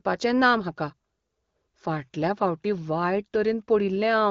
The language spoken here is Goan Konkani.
चलपाचें ना म्हाका. फाटल्या फावटी वायट तरेन पडिल्लें हांव.